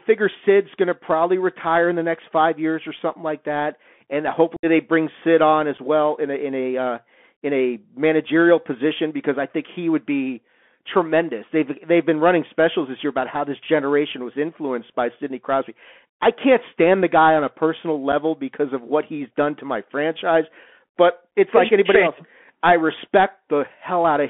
figure Sid's going to probably retire in the next five years or something like that, and hopefully they bring Sid on as well in a in a uh, in a managerial position because I think he would be tremendous. They've they've been running specials this year about how this generation was influenced by Sidney Crosby. I can't stand the guy on a personal level because of what he's done to my franchise, but it's like anybody else. I respect the hell out of